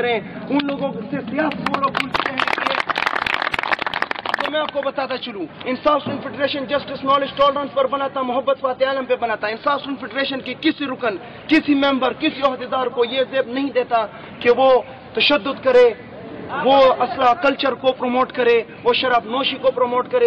کریں ان لوگوں سے سیاست وہ لوگ میں آپ کو بتاتا چلوں انصاف سن فیڈریشن جسٹس نالج ٹالرنس پر بناتا محبت فاتح عالم پہ بناتا انصاف سن فیڈریشن کی کسی رکن کسی ممبر کسی عہدیدار کو یہ زیب نہیں دیتا کہ وہ تشدد کرے وہ اسلحہ کلچر کو پروموٹ کرے وہ شراب نوشی کو پروموٹ کرے